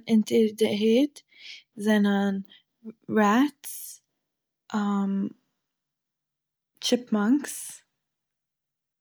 אוטנער די ערד זענען ראטס, טשיפמאנקס,